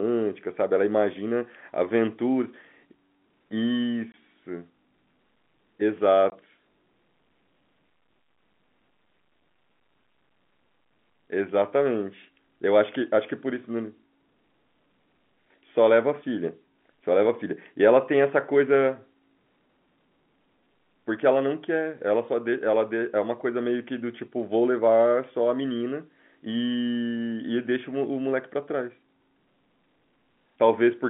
românticas, sabe? Ela imagina aventuras. Isso, exato, exatamente. Eu acho que, acho que por isso não- só leva a filha. Só leva a filha. E ela tem essa coisa. Porque ela não quer, ela só de, ela de- é uma coisa meio que do tipo, vou levar só a menina e, e deixo o, mo- o moleque pra trás. Talvez porque